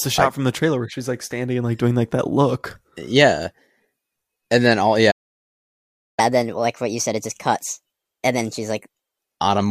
the shot from the trailer where she's like standing and like doing like that look. Yeah. And then all yeah, then like what you said, it just cuts. And then she's like on a